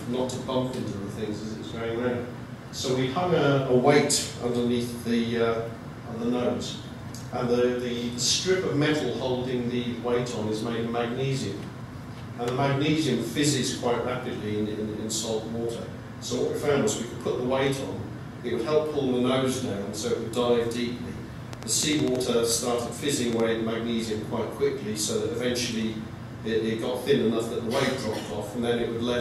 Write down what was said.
not to bump into the things as it was going around. So we hung a, a weight underneath the, uh, the nose. And the, the strip of metal holding the weight on is made of magnesium. And the magnesium fizzes quite rapidly in, in, in salt water. So what we found was we could put the weight on, it would help pull the nose down so it would dive deeply. The seawater started fizzing away the magnesium quite quickly so that eventually it, it, got thin enough that the weight dropped off and then it would level